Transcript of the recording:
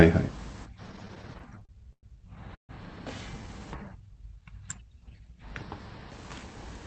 いはい